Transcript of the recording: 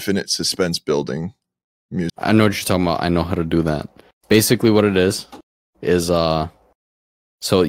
infinite suspense building music. I know what you're talking about. I know how to do that. Basically, what it is is uh, so